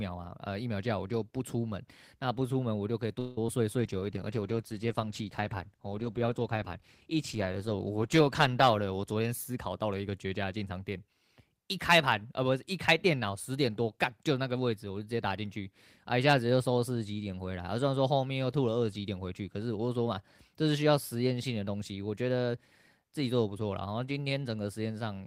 秒嘛，呃一秒假，我就不出门，那不出门我就可以多睡睡久一点，而且我就直接放弃开盘，我就不要做开盘，一起来的时候我就看到了，我昨天思考到了一个绝佳进场点。一开盘，呃，不是一开电脑十点多，干就那个位置，我就直接打进去，啊，一下子就收四十几点回来。啊，虽然说后面又吐了二十几点回去，可是我就说嘛，这是需要实验性的东西，我觉得自己做的不错了。然后今天整个实验上